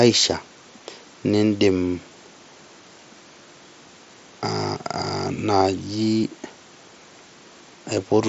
maisha niindim aa aa naaji aipotu